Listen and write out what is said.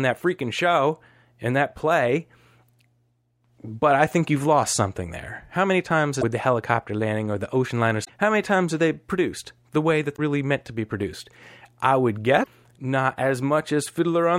that freaking show in that play, but I think you've lost something there. How many times with the helicopter landing or the ocean liner how many times are they produced the way that really meant to be produced? I would guess not as much as Fiddler on